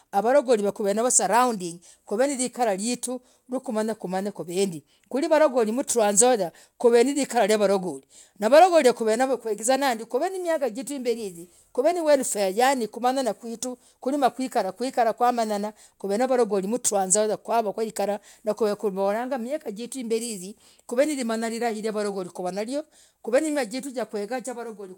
avagoli kuv navoo saround kuv narikarah yetuu kuv makumanyah kuveendii kwiri varagoli waa tranzoyaaa kuv nirikarayavaragoli wavaragoli kuvenaayoo kwegizanaa ndii kuv miingah kuvenachoo imbel hii kuv na welfare yani kumanyanaa kwitu kwiri kwikara kwikara kwakumanyanah varagoli vetuu wah tranzoyaa kuve na kwakarah nakuvolah ndiii miaga jetuu himbere hiriii kuv namimah lilai ya valagoli kev nayoo kwega chavalagoli